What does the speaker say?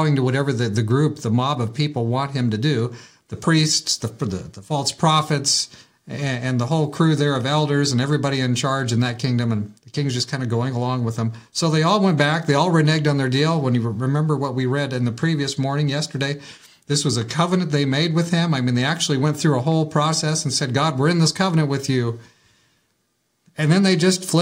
to whatever the, the group, the mob of people want him to do. The priests, the, the, the false prophets, and, the whole crew there of elders and everybody in charge in that kingdom. And the king's just kind of going along with them. So they all went back. They all reneged on their deal. When you remember what we read in the previous morning yesterday, this was a covenant they made with him. I mean, they actually went through a whole process and said, God, we're in this covenant with you. And then they just